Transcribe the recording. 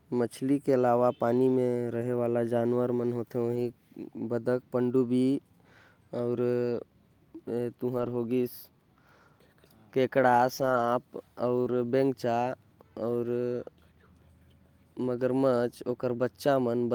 मछली के अलावा बतख, केकड़ा, सांप अउ। मगरमच्छ पानी म रहथे। अउ भी कुछ अलग अलग प्रजाति होथे जो पानी म